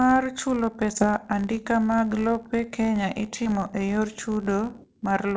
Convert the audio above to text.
mar chulo pesa andika mag lope Kenya itimo eyor chudo mar